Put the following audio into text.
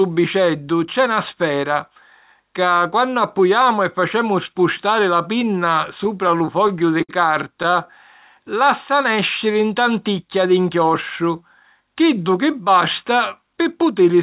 tubiceddu c'è na sfera ca, quannu appujamu e facemu spustari la pinna supra lu fogghiu di carta, lassa nèsciri 'n tanticchia di nchiostru, chiddu chi basta pi putiri